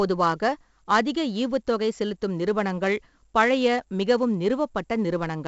பொதுவாக, அதிக ஈவுத்தொகை செலுத்தும் நிறுவனங்கள் பழைய, மிகவும் நிறுவப்பட்ட நிறுவனங்கள்.